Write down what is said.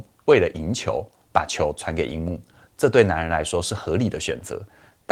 为了赢球把球传给樱木，这对男人来说是合理的选择，